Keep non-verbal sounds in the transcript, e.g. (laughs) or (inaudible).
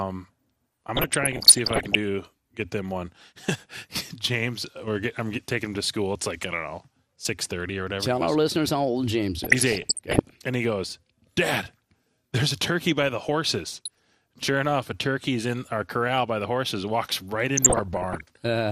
Um, I'm gonna try and see if I can do get them one. (laughs) James, or get, I'm get, taking him to school. It's like I don't know, six thirty or whatever. Tell our listeners how old James is. He's eight. Okay, and he goes, Dad, there's a turkey by the horses sure enough, a turkey's in our corral by the horses, walks right into our barn. I'm